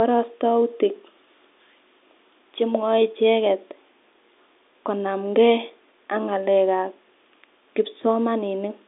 koborostoutik chemwoe icheket konamkei ak ng'alek ap kipsomaninik